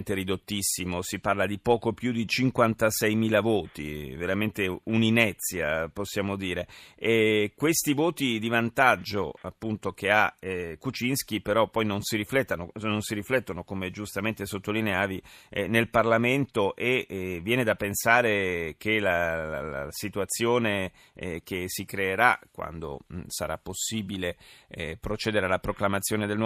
ridottissimo, si parla di poco più di 56 mila voti, veramente un'inezia possiamo dire e questi voti di vantaggio appunto che ha eh, Kuczynski però poi non si, non si riflettono come giustamente sottolineavi eh, nel Parlamento e eh, viene da pensare che la, la, la situazione eh, che si creerà quando mh, mm, sarà possibile eh, procedere alla proclamazione del